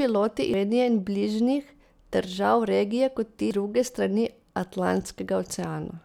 piloti Slovenije in bližnjih držav regije kot druge strani Atlantskega oceana.